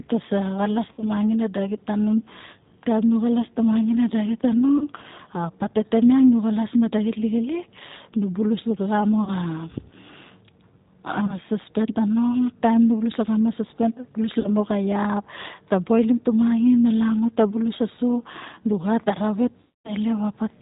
ta xalas tomangain a patete nu bulus ka sosopen tanung nu bulus lamo xa vap ta boilim tomangain malamu ta bulus a sup nu xat a rave tailep